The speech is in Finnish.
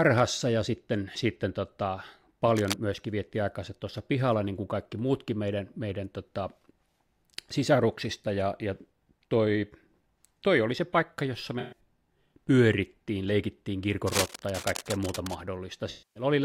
tarhassa ja sitten, sitten tota, paljon myöskin vietti aikaa tuossa pihalla, niin kuin kaikki muutkin meidän, meidän tota, sisaruksista. Ja, ja toi, toi oli se paikka, jossa me pyörittiin, leikittiin kirkonrotta ja kaikkea muuta mahdollista. oli